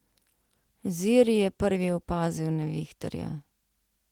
Ziri je prvi opazil nevihtarja.